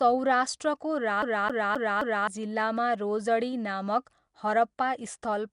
सौराष्ट्रको राजकोट जिल्लामा रोजडी नामक हरप्पा स्थल